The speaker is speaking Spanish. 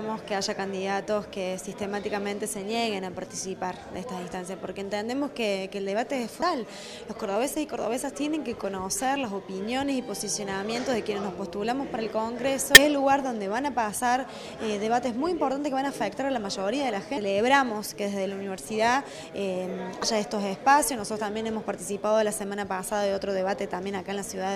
que haya candidatos que sistemáticamente se nieguen a participar de estas instancias porque entendemos que, el debate es fundamental. Los cordobeses y cordobesas tienen que conocer las opiniones y posicionamientos de quienes nos postulamos para el Congreso, que es el lugar donde van a pasar eh, debates muy importantes que van a afectar a la mayoría de la gente. Celebramos que desde la universidad eh, haya estos espacios, nosotros también hemos participado la semana pasada de otro debate también acá en la ciudad